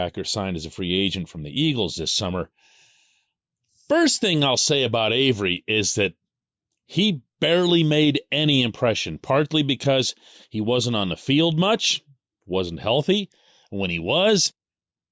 signed as a free agent from the Eagles this summer. First thing I'll say about Avery is that he barely made any impression, partly because he wasn't on the field much, wasn't healthy. When he was,